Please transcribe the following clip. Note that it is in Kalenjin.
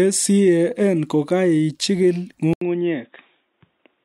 CAN kokaijikil nyung'unyek